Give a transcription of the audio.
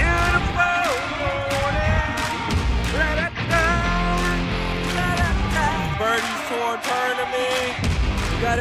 beautiful morning. Da -da -da, Birdies tour tournament. We